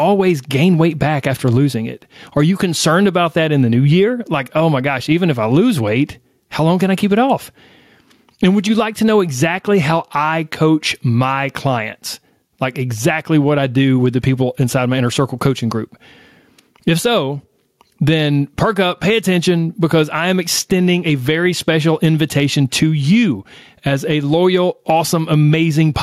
always gain weight back after losing it? Are you concerned about that in the new year? Like, oh my gosh, even if I lose weight, how long can I keep it off? And would you like to know exactly how I coach my clients? Like, exactly what I do with the people inside my inner circle coaching group. If so, then perk up, pay attention, because I am extending a very special invitation to you as a loyal, awesome, amazing